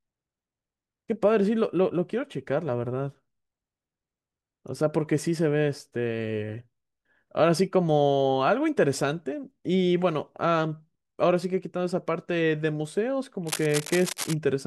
Qué padre, sí, lo, lo, lo quiero checar, la verdad. O sea, porque sí se ve este. Ahora sí como algo interesante. Y bueno, ah, ahora sí que quitando esa parte de museos, como que, que es interesante